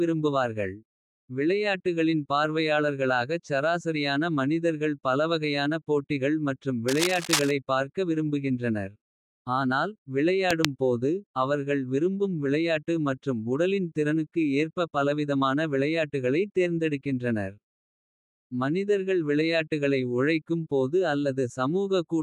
விரும்புவார்கள் விளையாட்டுகளின். பார்வையாளர்களாகச் சராசரியான மனிதர்கள். பலவகையான போட்டிகள் மற்றும் விளையாட்டுகளைப். பார்க்க விரும்புகின்றனர் ஆனால் விளையாடும் போது. அவர்கள் விரும்பும் விளையாட்டு மற்றும். உடலின் திறனுக்கு ஏற்ப பலவிதமான விளையாட்டுகளை. தேர்ந்தெடுக்கின்றனர் மனிதர்கள் விளையாட்டுகளை. உழைக்கும் போது அல்லது சமூக